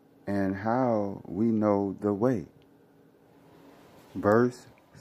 and how we know the way. Verse